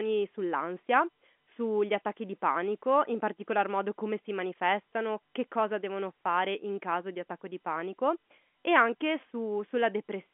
sull'ansia, sugli attacchi di panico, in particolar modo come si manifestano, che cosa devono fare in caso di attacco di panico e anche su, sulla depressione.